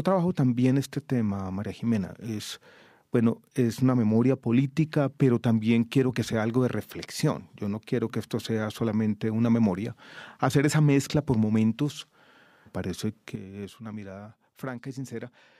trabajo también este tema, María Jimena. Es, bueno, es una memoria política, pero también quiero que sea algo de reflexión. Yo no quiero que esto sea solamente una memoria. Hacer esa mezcla por momentos parece que es una mirada franca y sincera.